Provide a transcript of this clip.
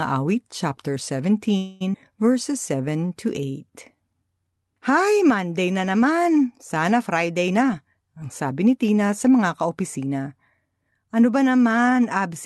awit chapter 17 verses 7 to 8. Hi, Monday na naman. Sana Friday na. Ang sabi ni Tina sa mga kaopisina ano ba naman, absent